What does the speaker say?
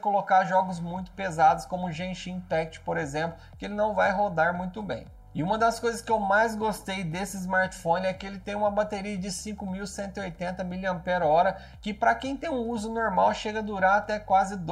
colocar jogos muito pesados como Genshin Impact, por exemplo, que ele não vai rodar muito bem. E uma das coisas que eu mais gostei desse smartphone é que ele tem uma bateria de 5.180 mAh, que para quem tem um uso normal chega a durar até quase